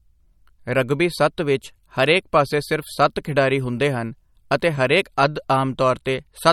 rugby ਸੱਤ ਵਿੱਚ, ਹਰੇਕ ਪਾਸੇ ਸਿਰਫ਼ ਸੱਤ ਖਿਡਾਰੀ ਹੁੰਦੇ ਹਨ, ਅਤੇ ਹਰੇਕ ਅੱਧ ਆਮ ਤੌਰ ਉੱਤੇ